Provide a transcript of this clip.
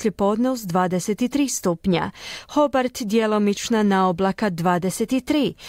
poslijepodne uz 23 stupnja. Hobart djelomična na oblaka 23.